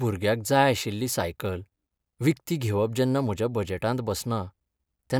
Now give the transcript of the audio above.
भुरग्याक जाय आशिल्ली सायकल विकती घेवप जेन्ना म्हज्या बजेटांत बसना